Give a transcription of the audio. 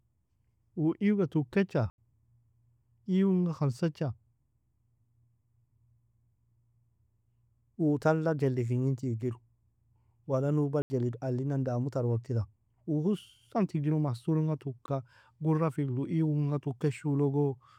Uu iuga tukecha, iuunga khalsecha, uu talla jelli kignin tigjilu, wala nubal jelli d- alinan damu tar waktila, uu hussan tigjiru, mahsulunga tukka, gurafiru iuunga tukeshu logo,